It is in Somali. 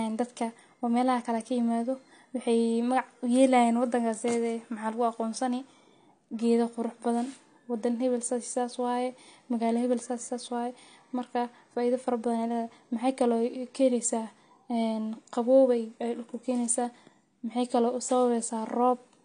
dadka oo melaha kale kaimadho waxee maga uyelayin wadankas iyadha eh waxaa lagu aqonsani geeda qurux badan wadan hewel sas waye magala hewel sas iyo sas waye markas faidha fara badan ayey ledhahay magalada maxaa kalo kaheleysa qawow ayey ku keneysa maxee kalo usawabeysa rob.